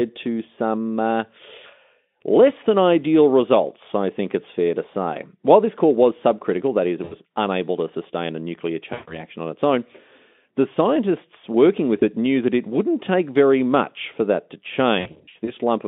led to some. Uh, less than ideal results, I think it's fair to say. While this core was subcritical, that is, it was unable to sustain a nuclear chain reaction on its own, the scientists working with it knew that it wouldn't take very much for that to change. This lump